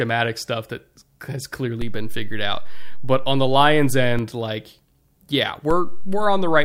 schematic stuff that has clearly been figured out. But on the Lions' end, like, yeah, we're we're on the right